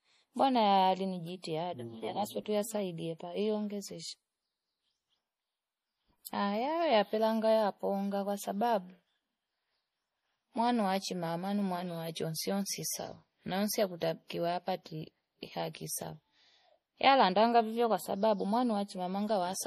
Mbwana yae alinijiti yaada. Kwa yae laso tuya saidi yae pa, ili unge shushu. Ayae apilanga yae aponga kwa sababu. Mwanu wachi mama na mwanu wachonzi yonzi sawa. Na yonzi ya kutabikiwa yapati haki sawa. Yae alandanga kwa sababu. Mwanu wachi mama nga